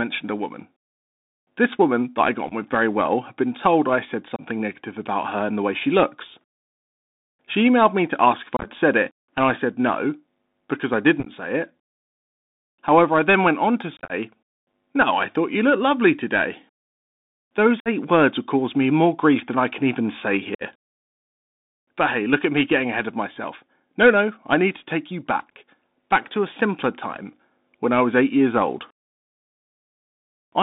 mentioned a woman. This woman that I got on with very well had been told I said something negative about her and the way she looks. She emailed me to ask if I'd said it, and I said no, because I didn't say it. However, I then went on to say, No, I thought you looked lovely today. Those eight words would cause me more grief than I can even say here. But hey, look at me getting ahead of myself. No, no, I need to take you back. Back to a simpler time, when I was eight years old.